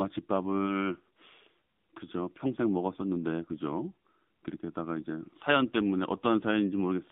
집밥을 그죠 평생 먹었었는데 그죠 그렇게다가 이제 사연 때문에 어떤 사연인지